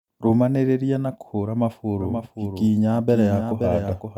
Rũmanĩrĩria na kũhũra mabũrũ wiki inya mbele ya kũhanda